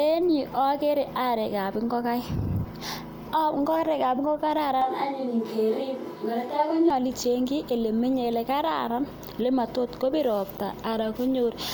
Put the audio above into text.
En yu ogere arekab ngokaik. Arek ab ngokaik ko kararan anyun ngerib. Netai konyolu ichengi ole menye ole kararan ole motot kobir ropta anan konyor